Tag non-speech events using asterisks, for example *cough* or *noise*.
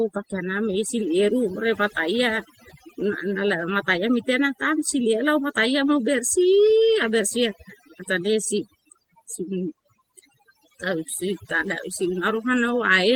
pakana liyesi lieru, re pataiya nu an hana mataiya mitiana tam si lea lau mataiya mo bersihya bersihya, atane si *hesitation* tau si tada si unaru hana waele